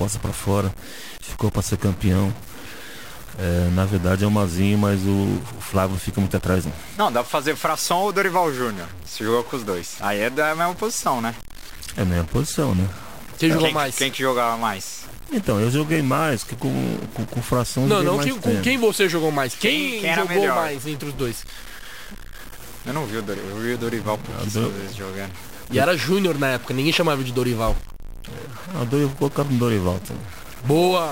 para fora, ficou para ser campeão. É, na verdade é o Mazinho, mas o, o Flávio não fica muito atrás, não. Não, dá pra fazer Fração ou Dorival Júnior. Se jogou com os dois. Aí é da mesma posição, né? É a mesma posição, né? Quem jogou quem, mais? Quem que jogava mais? Então, eu joguei mais que com, com, com fração. Não, não, que, com quem você jogou mais? Quem, quem jogou melhor? mais entre os dois? Eu não vi o Dorival, eu vi o Dorival pouquíssimas vezes jogando. E era Júnior na época, ninguém chamava de Dorival. É. Ah, Dorival colocar no Dorival também. Boa!